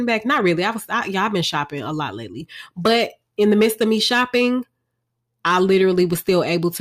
back? Not really. I was, I, y'all been shopping a lot lately, but in the midst of me shopping, I literally was still able to